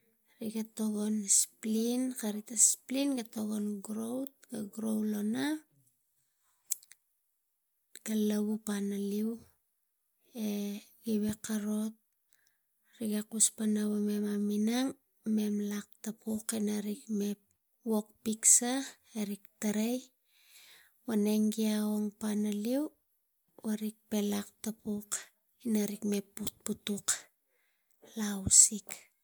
Riga tokon spleen, kari tang spleen ga tokon growth lona ga lavu panaliu egi veko ro riga kus pana mem a minang lak tapuk eni ra wog piksa rik tarai woneng gi a ong panaliu wo rik pelak puk ina rik putuk lo ausik.